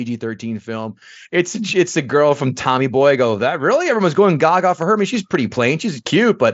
PG thirteen film. It's it's the girl from Tommy Boy. I go that really? Everyone's going gaga for her. I mean, she's pretty plain. She's cute, but